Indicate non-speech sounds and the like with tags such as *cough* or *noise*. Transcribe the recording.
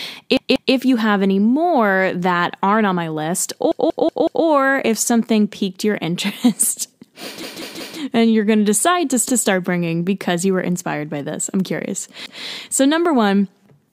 If you have any more that aren't on my list, or if something piqued your *laughs* interest. and you're going to decide to start bringing because you were inspired by this. I'm curious. So, number one,